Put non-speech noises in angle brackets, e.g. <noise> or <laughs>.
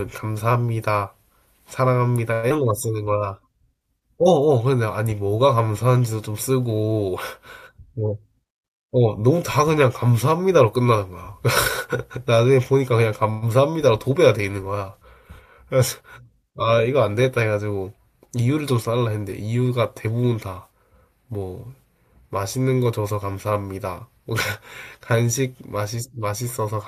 감사합니다, 사랑합니다 이런 거만 쓰는 거야. 어, 어, 근데 아니 뭐가 감사한지도 좀 쓰고 <laughs> 뭐, 어, 너무 다 그냥 감사합니다로 끝나는 거야. <laughs> 나중에 보니까 그냥 감사합니다로 도배가 돼 있는 거야. 그래서 아 이거 안 되겠다 해가지고 이유를 좀 써달라 했는데 이유가 대부분 다뭐 맛있는 거 줘서 감사합니다. 뭔가 <laughs> 간식 맛있, 맛있어서